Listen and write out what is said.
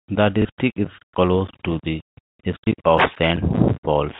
The district is close to the district of Saint Pauls.